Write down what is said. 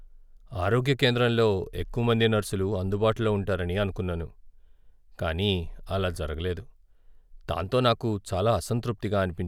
"ఆరోగ్య కేంద్రంలో ఎక్కువ మంది నర్సులు అందుబాటులో ఉంటారని అనుకున్నాను, కానీ అలా జరగలేదు, దాంతో నాకు చాలా అసంతృప్తిగా అనిపించింది."